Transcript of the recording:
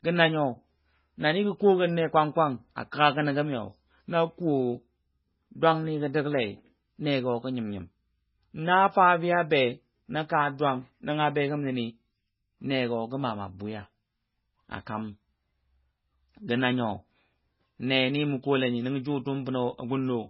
gə nanyo, namɨ gə kʊwɔ gənne kwang kwang a kəgə gənə gəmɨyo na kuwo dwangnɨ gə dəgLEi, n go gə nyəm nyəm. Na faabɨ ya be nə kaa dwangi nənga be gəm nənɨ, n gɔ gə maa ma bwɨ ya gə nanyo, n nɨ mu kʊwɔ Le nyi nəngə jƱ dƱƱm bənɔ a gʊnLɔ.